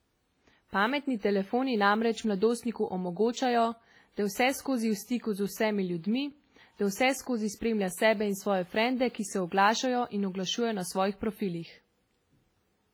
Pametni telefoni namreč mladostniku omogočajo, da je vseskozi v stiku z vsemi ljudmi, da vseskozi spremlja sebe in svoje frende, ki se oglašajo in oglašujejo na svojih profilih.